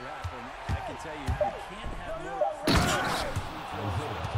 wrap, and I can tell you, you can't have